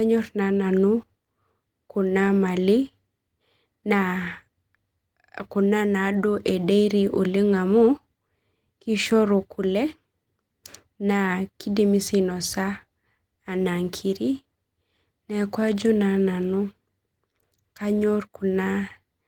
kanyor nanu kuna mali kuna naaduo a deiri amu keishoru kule naa keidimi sii ainosa enaa inkirik neeku kajo nanu